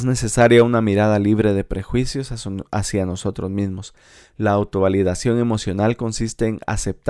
necesaria una mirada libre de prejuicios hacia nosotros mismos. La autovalidación emocional consiste en aceptar